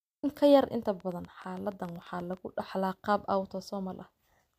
In ka yar inta badan, xaaladdan waxaa lagu dhaxlaa qaab autosomal ah.